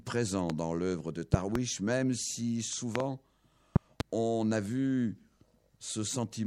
présent dans l'œuvre de Tarwish, même si souvent on a vu ce sentiment